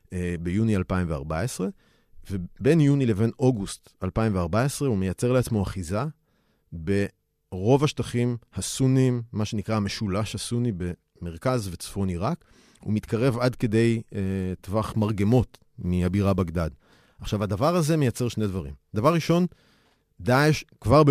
אה, ביוני 2014. ובין יוני לבין אוגוסט 2014 הוא מייצר לעצמו אחיזה ברוב השטחים הסונים, מה שנקרא המשולש הסוני במרכז וצפון עיראק. הוא מתקרב עד כדי אה, טווח מרגמות מהבירה בגדד. עכשיו, הדבר הזה מייצר שני דברים. דבר ראשון, דאעש כבר